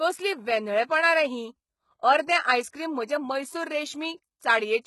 कसलीं वेंधळेपणां रे हीं. अर्दें आयसक्रीम म्हजे म्हैसूर रेशमी साडयेचेर